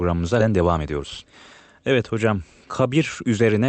programımıza yerden devam ediyoruz. Evet hocam, kabir üzerine